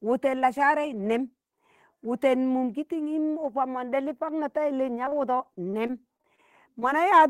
wuten la'saarẹi nem, wuten mum gi tingi upan nam mona li pakno ta yilli nyaa wụdọ nem, mọna yadụ